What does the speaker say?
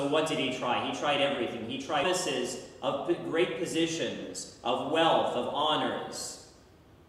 what did he try? He tried everything. He tried promises of great positions, of wealth, of honors.